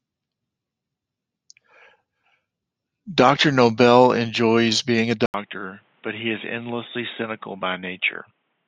Doctor Noble enjoys being a doctor, but he is endlessly cynical by nature.